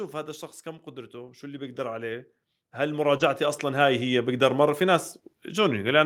اشوف هذا الشخص كم قدرته شو اللي بيقدر عليه هل مراجعتي اصلا هاي هي بقدر مره في ناس جوني قال انا